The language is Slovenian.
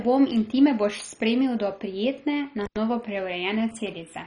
bom in ti me boš spremil do prijetne, na novo preurejene celice.